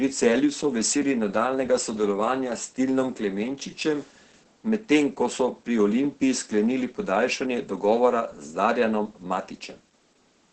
Pri Celju so veseli nadaljnjega sodelovanja s Tilnom Klemenčičem, medtem ko so pri Olimpiji sklenili podaljšanje dogovora z Darjanom Matićem.